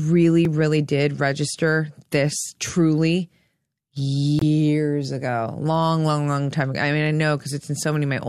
really, really did register this truly years ago, long, long, long time ago. I mean, I know because it's in so many of my